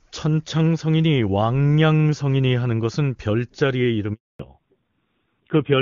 천창성인이 왕량성인이 하는 것은 별자리의 이름이지요. 그